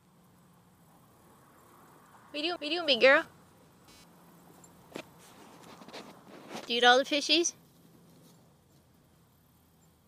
What are you doing, big girl? Do you eat all the fishies?